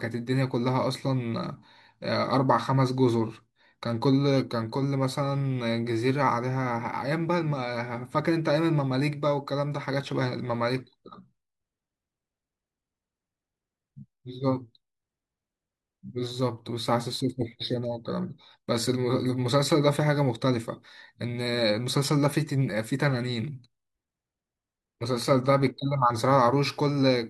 كانت الدنيا كلها أصلا آه، أربع خمس جزر كان كل كان كل مثلا جزيرة عليها أيام بقى الم... فاكر أنت أيام المماليك بقى والكلام ده حاجات شبه المماليك بالظبط بالظبط والساعة الصفر والحسينة والكلام ده بس الم- المسلسل ده فيه حاجة مختلفة إن المسلسل ده فيه تن... فيه تنانين المسلسل ده بيتكلم عن صراع العروش كل